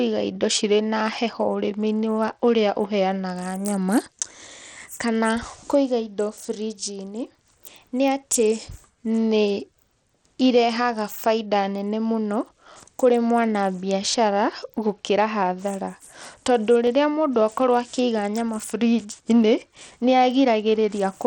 kũiga indo cirĩ na heho ũrĩmi-inĩ wa ũrĩa ũheanaga nyama, kana kũiga indo birinji-inĩ, nĩ atĩ nĩ irehaga bainda nene mũno kũrĩ mwanabiashara gũkĩra hathara, tondũ rĩrĩa mũndũ akorwo akĩiga nyama birinji-inĩ, nĩagĩragĩrĩria